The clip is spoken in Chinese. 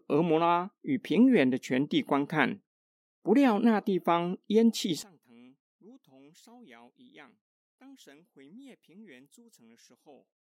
俄摩拉与平原的全地观看。不料那地方烟气上腾，如同烧窑一样。当神毁灭平原诸城的时候，